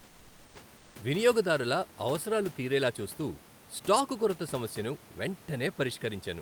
వినియోగదారుల అవసరాలు తీరేలా చూస్తూ, స్టాక్ కొరత సమస్యను వెంటనే పరిష్కరించాను.